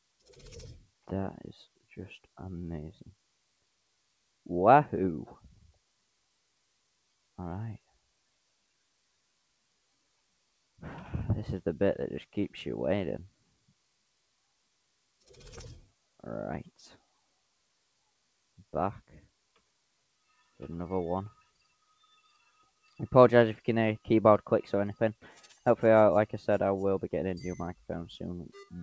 That is just amazing. Wahoo! Alright. This is the bit that just keeps you waiting. Right back. another one. I apologise if you can hear keyboard clicks or anything. Hopefully, I, like I said, I will be getting a new microphone soon.